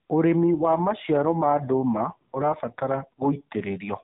ũrĩmi wa maciaro ma nduma ũrabatara gũitiririo